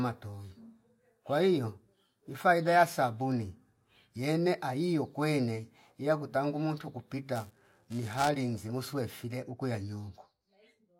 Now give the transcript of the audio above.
lumatowi kwa hio ifaida ya sabuni yene ayio kwene iya kutangu muntu kupita ni hali inzi muswe file ukuya nyungu